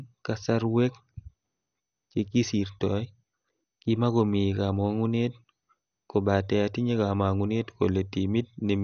kasarwek chekisirtoi ,kimakomii kama'ngunet kobate atinye kama'ngunet kole timit nemii